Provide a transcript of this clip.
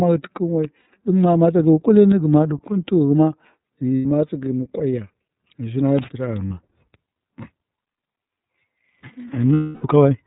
khimaghi ti khin wai din ma u'mma tsagyi wi ƙulini ɗin ɗi kutighima, ghi ma tsigyimu ƙwanya. Ghinshin biraghima, mun kawai